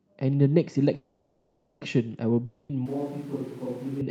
and in the next election I will be in more people to complement